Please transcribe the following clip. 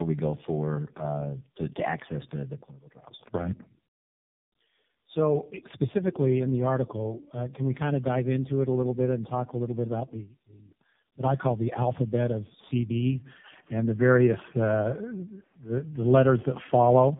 where we go for uh, to, to access the, the clinical trials. Right. So specifically in the article, uh, can we kind of dive into it a little bit and talk a little bit about the, the what I call the alphabet of CB and the various uh, the the letters that follow.